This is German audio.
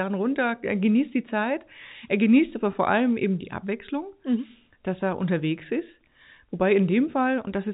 Sachen runter, er genießt die Zeit, er genießt aber vor allem eben die Abwechslung, mhm. dass er unterwegs ist. Wobei in dem Fall, und das